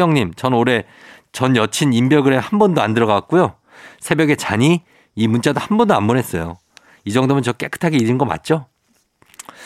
형님, 전 올해 전 여친 인별그램 한 번도 안 들어갔고요. 새벽에 자니 이 문자도 한 번도 안 보냈어요. 이 정도면 저 깨끗하게 잊은 거 맞죠?